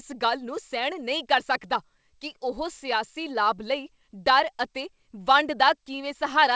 ਇਸ ਗੱਲ ਨੂੰ ਸਹਿਣ ਨਹੀਂ ਕਰ ਸਕਦਾ ਕੀ ਉਹ ਸਿਆਸੀ ਲਾਭ ਲਈ ਡਰ ਅਤੇ ਵੰਡ ਦਾ ਕਿਵੇਂ ਸਹਾਰਾ